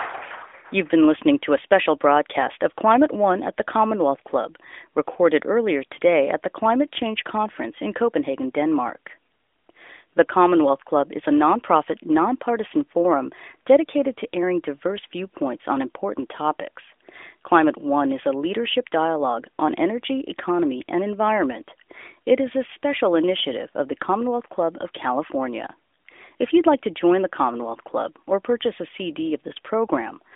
You've been listening to a special broadcast of Climate One at the Commonwealth Club, recorded earlier today at the Climate Change Conference in Copenhagen, Denmark. The Commonwealth Club is a nonprofit, nonpartisan forum dedicated to airing diverse viewpoints on important topics. Climate One is a leadership dialogue on energy, economy, and environment. It is a special initiative of the Commonwealth Club of California. If you'd like to join the Commonwealth Club or purchase a CD of this program,